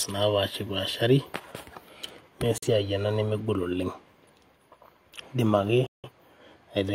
napashipashari, nesiai ena nemegol oleng'. Idim ake